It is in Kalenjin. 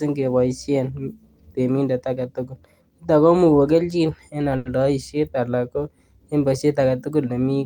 kopoishen temindet age tugul. Ako much kokelchin eng aldaisiet anan en ko boisiet age tugul nemi